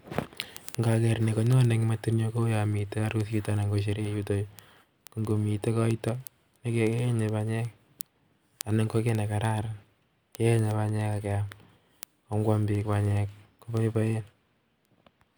Ngoker ni konyoni metinyun ko yamiten arusit anan ko sherehe yotoyu , ngo miten koito keyenye banyek anan ko ki nekararan keyenye banyek akeyam ako ngwam biik banyek koboiboen